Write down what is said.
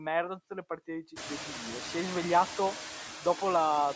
merda tutte le partite decisive. Si è svegliato dopo, la,